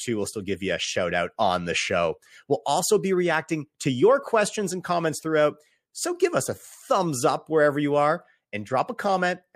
two, we'll still give you a shout out on the show. We'll also be reacting to your questions and comments throughout. So give us a thumbs up wherever you are and drop a comment,